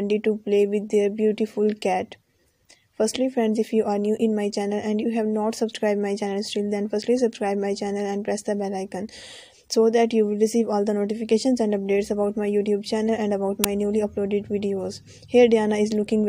to play with their beautiful cat firstly friends if you are new in my channel and you have not subscribed my channel still then firstly subscribe my channel and press the bell icon so that you will receive all the notifications and updates about my YouTube channel and about my newly uploaded videos. Here Diana is looking